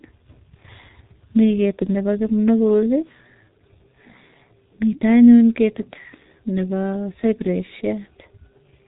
mii ketit nepo kimnukuki, mitee anyun ketit nepoo saipresiat